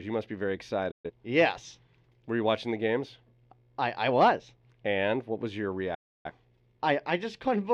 You must be very excited. Yes. Were you watching the games? I, I was. And what was your reaction? I, I just couldn't